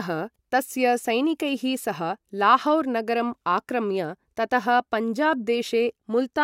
तस्य सैनिकैः सह लाहौर् नगरम् आक्रम्य ततः पञ्जाब देशे मुल्तान्